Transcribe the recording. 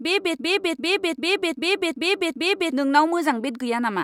बे बेटनि नोंनाव मोजां बेट गैया नामा?